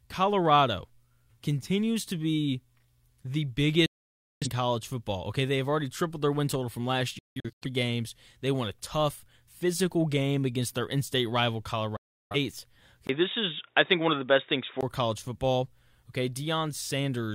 Colorado continues to be the biggest college football. Okay, they have already tripled their win total from last year through three games. They won a tough physical game against their in state rival, Colorado State. Okay, this is, I think, one of the best things for college football. Okay, Deion Sanders